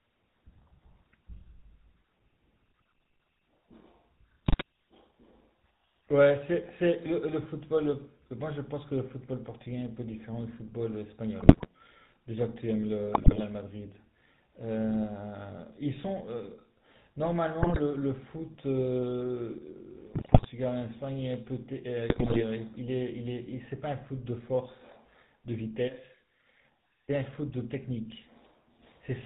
Ouais, c'est, c'est le, le football. euh, Moi, je pense que le football portugais est un peu différent du football espagnol. Déjà que tu aimes le, le Real Madrid. Euh, ils sont. euh, normalement, le, le foot euh, Portugal-Espagne est un peu. té- euh, comment dire? Il est, il est, il- c'est pas un foot de force, de vitesse. C'est un foot de technique. C'est